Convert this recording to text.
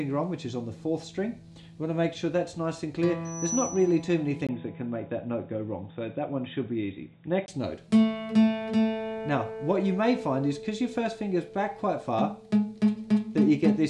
finger on, which is on the fourth string. We want to make sure that's nice and clear. There's not really too many things that can make that note go wrong, so that one should be easy. Next note. Now, what you may find is because your first finger's back quite far, that you get this